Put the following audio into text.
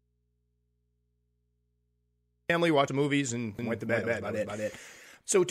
family, watched the movies, and went to bed. That was about it. So, to